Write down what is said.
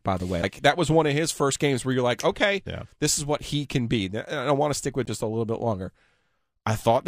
By the way, like that was one of his first games where you're like, okay, yeah. this is what he can be. And I want to stick with just a little bit longer. I thought the